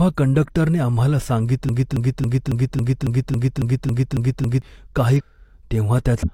कंडक्टरने आम्हाला सांगितलं काही तेव्हा त्याचा